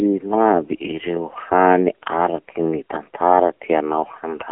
Ino aby ireo hany araky ny tantara tianao handrama?